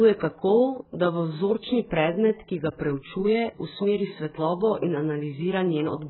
tako, da v vzorčni predmet, ki ga preučuje, usmeri svetlobo in analizira njen